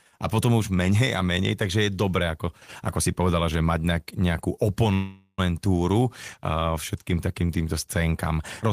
a potom už menej a menej, takže je dobré, ako, ako si povedala, že mať nejak, nejakú oponentúru eh, všetkým takým týmto scénkam.